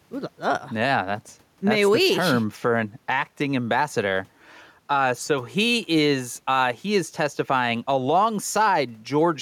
la la. Yeah, that's, that's the term for an acting ambassador. Uh, so he is uh, he is testifying alongside George